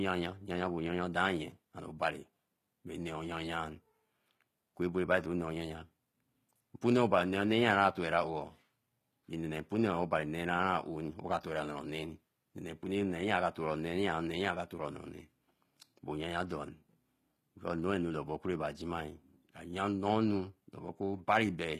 yanyan bay anu adanyen and ebari bae nee eyanyan. Npuni ebari anee awoo, o ka tora nonee, yan ka tora nonee, bae yan yan dowe,